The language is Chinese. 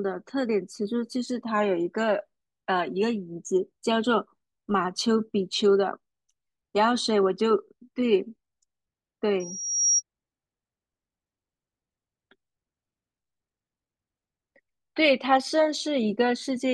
的特点其实就是它有一个呃一个遗址叫做马丘比丘的。然后所以我就对对对，它算是一个世